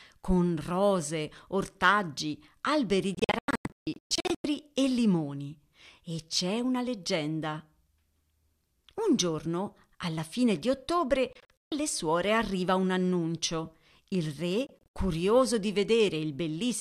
con rose, ortaggi, alberi di aranci, cedri e limoni. E c'è una leggenda. Un giorno, alla fine di ottobre, alle suore arriva un annuncio. Il re, curioso di vedere il bellissimo